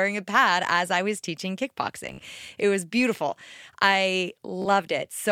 wearing a pad as I was teaching kickboxing. It was beautiful. I loved it. So